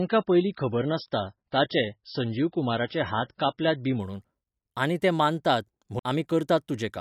तांकां पयली खबर नासता, ताचे, संजीव कुमाराचे हात कापल्यात बी म्हणून. आनी ते मानतात, आमी करतात तुजें काम.